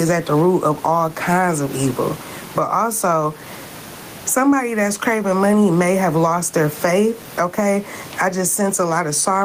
is at the root of all kinds of evil. But also, somebody that's craving money may have lost their faith, okay? I just sense a lot of